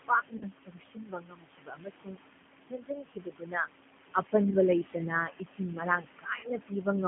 ꯄꯥꯛꯅ ꯆꯪꯁꯤꯟꯕ ꯉꯝꯈꯤꯕ ꯑꯃꯁꯨꯡ ꯁꯦꯝꯖꯤꯟꯈꯤꯕꯗꯨꯅ ꯑꯄꯟꯕ ꯂꯩꯇꯅ ꯏꯁꯤꯡ ꯃꯔꯥꯡ ꯀꯥꯏꯅ ꯄꯤꯕ